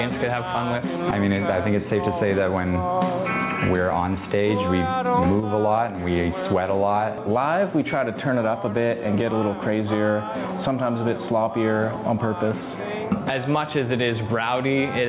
could have fun with. I mean, it, I think it's safe to say that when we're on stage, we move a lot and we sweat a lot. Live, we try to turn it up a bit and get a little crazier, sometimes a bit sloppier on purpose. As much as it is rowdy, it's